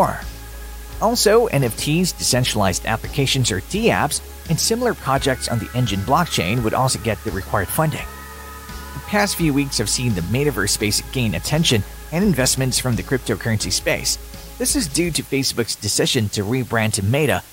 more. Also, NFTs, decentralized applications or DApps, and similar projects on the Enjin blockchain would also get the required funding. The past few weeks have seen the metaverse space gain attention and investments from the cryptocurrency space. This is due to Facebook's decision to rebrand to Meta